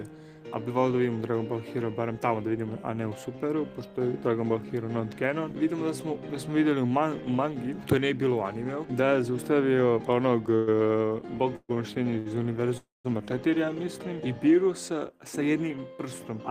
A bi da vidimo Dragon Ball Hero barem tamo da vidimo, a ne u Superu, pošto je Dragon Ball Hero non canon. Vidimo da smo, vidjeli u, mangi, to nije bilo u da je zaustavio onog eh, E, štenju iz Univerzuma 4, ja mislim, i biru sa jednim prstom.